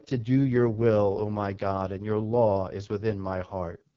to do your will, O my God, and your law is within my heart.